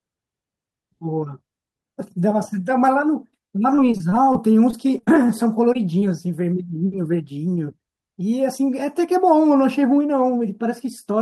Boa. Dá bastante- dá- Mas lá no, lá no Isal tem uns que são coloridinhos, assim, vermelhinho, verdinho. E assim, é até que é bom, eu não achei ruim, não. Ele parece que estoura